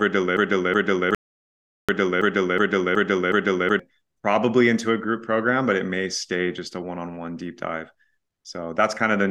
it probably into a group program, but it may stay just a one on one deep dive. So that's kind of the